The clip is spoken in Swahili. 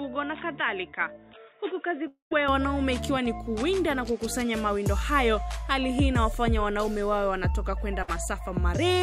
na kadhalika huku kazi ya wanaume ikiwa ni kuwinda na kukusanya mawindo hayo. Hali hii inawafanya wanaume wawe wanatoka kwenda masafa